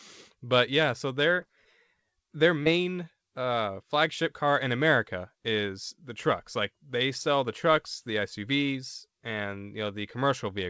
but yeah, so their their main uh, flagship car in America is the trucks. Like they sell the trucks, the SUVs, and you know the commercial